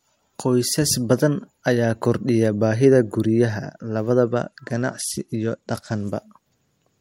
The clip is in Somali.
Qoysas badan ayaa kordhiya baahida guryaha, labadaba ganacsi iyo deegaanba.